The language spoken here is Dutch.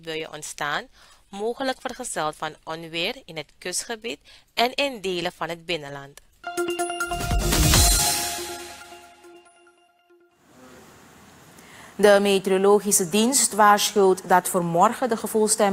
buien ontstaan, mogelijk vergezeld van onweer in het kustgebied en in delen van het binnenland. De meteorologische dienst waarschuwt dat voor morgen de gevoelstemperatuur